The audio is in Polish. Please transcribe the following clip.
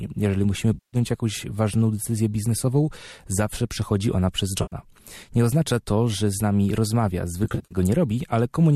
Jeżeli musimy podjąć jakąś ważną decyzję biznesową, zawsze przechodzi ona przez Johna. Nie oznacza to, że z nami rozmawia, zwykle tego nie robi, ale komunikuje